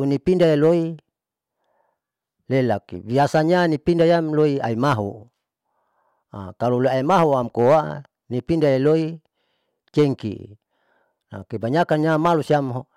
roi lalaki, biasanya nipindaiya loiaumahu talu leaumahu amkoa nipinda iyaloi cengki amkebanyakannam malusiam